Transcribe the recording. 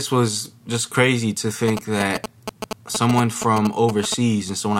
was just crazy to think that someone from overseas and someone